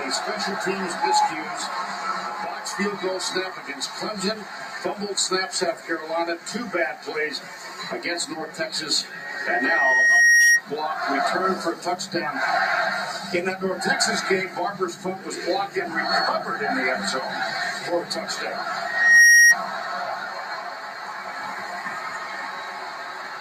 special teams miscues. The box field goal snap against Clemson. Fumbled snap South Carolina. Two bad plays against North Texas. And now a punt block return for a touchdown in that North Texas game, Barber's punt was blocked returned.